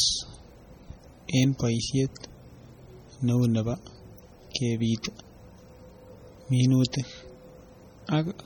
en boisiet neu nebo kebit minutik ak